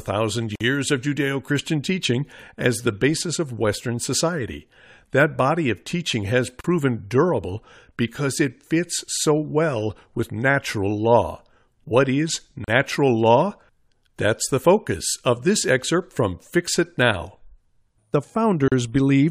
4,000 years of Judeo Christian teaching as the basis of Western society. That body of teaching has proven durable because it fits so well with natural law. What is natural law? That's the focus of this excerpt from Fix It Now. The founders believed